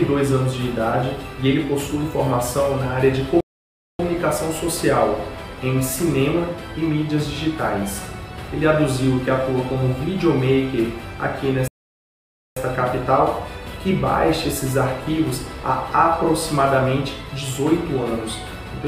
anos de idade e ele possui formação na área de comunicação social, em cinema e mídias digitais ele aduziu que atua como videomaker aqui nesta capital, que baixa esses arquivos há aproximadamente 18 anos. Então